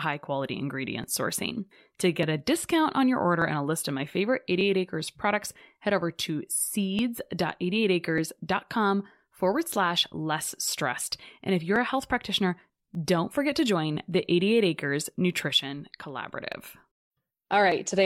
high quality ingredient sourcing. To get a discount on your order and a list of my favorite 88 Acres products, head over to seeds.88acres.com forward slash less stressed. And if you're a health practitioner, don't forget to join the 88 Acres Nutrition Collaborative. All right, today